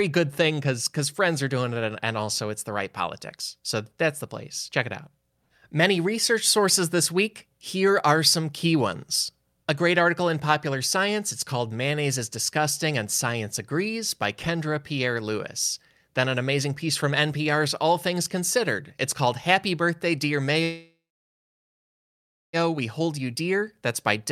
good thing because because friends are doing it and, and also it's the right politics. So that's the place. Check it out. Many research sources this week. Here are some key ones. A great article in Popular Science. It's called Mayonnaise is Disgusting and Science Agrees by Kendra Pierre-Louis. Then an amazing piece from NPR's All Things Considered. It's called Happy Birthday, Dear Mayo, We Hold You Dear. That's by